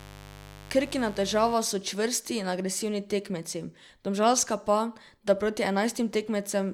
Krkina težava so čvrsti in agresivni tekmeci, domžalska pa, da proti enajstim tekmecem